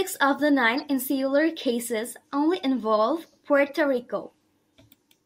of the nine Insular Cases only involve Puerto Rico.